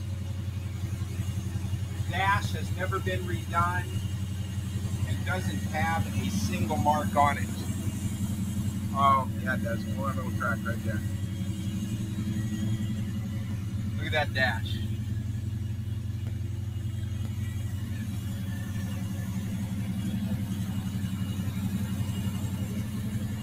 done and doesn't have a single mark on it. Oh, yeah, it does. One little crack right there. Look at that dash.